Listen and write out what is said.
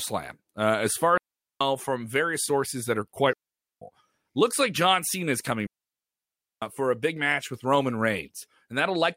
SummerSlam, uh, as far know from various sources that are quite Looks like John Cena is coming for a big match with Roman Reigns and that'll likely